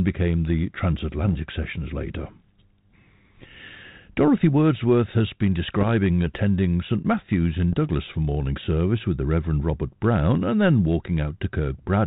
became the Transatlantic Sessions later. Dorothy Wordsworth has been describing attending St Matthew's in Douglas for morning service with the Reverend Robert Brown and then walking out to Kirk